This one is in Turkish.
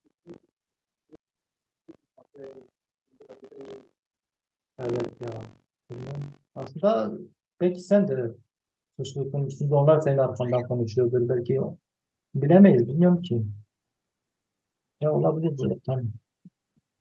Evet. Evet ya. Bilmiyorum. Aslında belki sen de suçlu konuştun. da Onlar senin arkandan konuşuyordur. Belki bilemeyiz. Bilmiyorum ki. Ya olabilir böyle. Tamam.